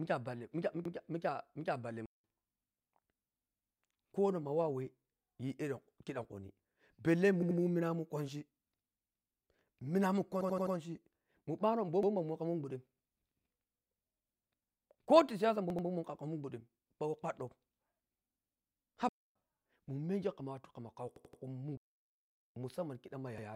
mike a pelle mikhe mikhe khe a pelleimun khonhokh ma wah weh yhi alen khedhen khunhi bellemun minamun kwanshi minamun kwanchi blanho momi munwon kha mun gbwadhem khoti siyasa momin muwhom kha mungbwahen bhoh kwadgau haba munmgi khama watu khmama khau khumusa mungbwadhina musamman khidham ma yaya